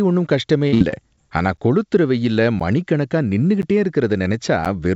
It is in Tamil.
ஒன்னும் கஷ்டமே இல்ல. ஆனா கொளுத்துற வெயில்ல மணிக்கணக்கா நின்னுகிட்டே இருக்கிறத நெனச்சா